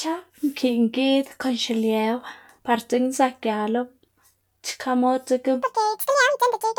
chap nki'n giꞌd ko xilyew, par dzekna zak gialo, xka mod dzekna stib lyew idzinndac̲h̲a